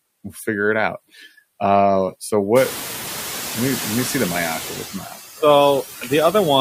We'll figure it out. Uh, so what? Let me let me see the Mayaka. What's the Mayaka? Price? So the other